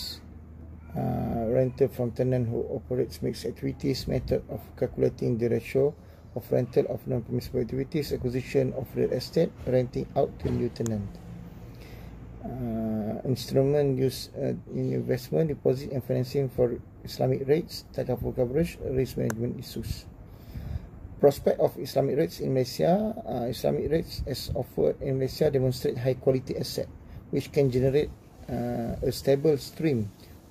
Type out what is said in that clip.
uh, rented from tenant who operates mixed activities method of calculating the ratio of rental of non-permissible activities, acquisition of real estate, renting out to new tenant. Uh, instrument used uh, in investment, deposit and financing for Islamic rates, takaful coverage, risk management issues. Prospect of Islamic rates in Malaysia, uh, Islamic rates as offered in Malaysia demonstrate high quality asset which can generate uh, a stable stream